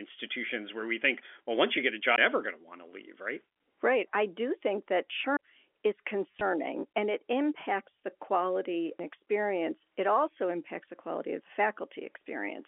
institutions where we think, well, once you get a job never going to want to leave, right? Right. I do think that churn is concerning and it impacts the quality experience. It also impacts the quality of the faculty experience.